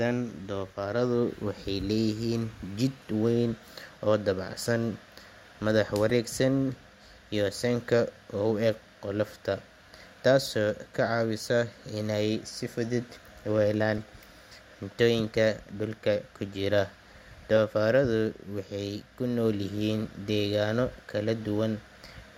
badan doofaaradu waxay leeyihiin jidh weyn oo dabacsan, madax wareegsan iyo sanka oo u eg qolofta, taasoo ka caawisa inay si fudud u helaan cuntooyinka dhulka ku jira. Doofaaradu waxay ku noolyihiin deegaano kala duwan